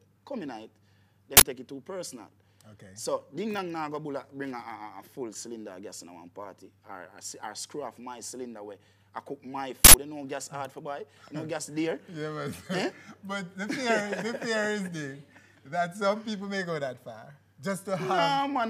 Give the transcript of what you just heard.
coming out, them take it too personal. Okay. So ding dong now go bring a, a, a, full cylinder of gas in one party or, or, screw off my cylinder where I cook my food. You no gas hard for buy. You know gas dear. Yeah, but, eh? but the fear the fear is there that some people may go that far just to have. No, man,